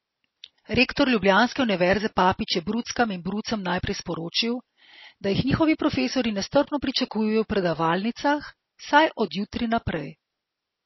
Rektor ljubljanske univerze Papič je bruckam in brucem najprej sporočil, da jih njihovi profesorji nestrpno pričakujejo v predavalnicah, vsaj od jutri naprej.